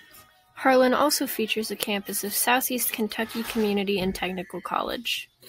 Harlan also features a campus of Southeast Kentucky Community and Technical College.